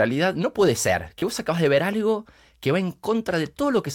realidad no puede ser, que vos acabas de ver algo que va en contra de todo lo que